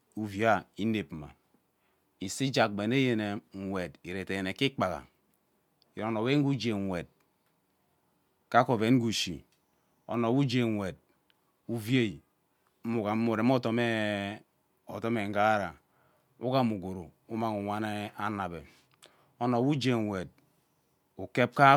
uvia inep mma isee ijak ebe mme nwet ire deene kee ikpagha yene ono we ugu gee nwet kaeke oven uge ushi ono we ugee uwet uvei nuga nwura rem odom ee ughara ughem ugwuru we mmang uwen ee ana ebe ono we ijee nwet ukep kaeke